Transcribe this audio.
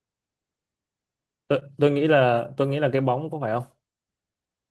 Tôi, tôi nghĩ là tôi nghĩ là cái bóng có phải không?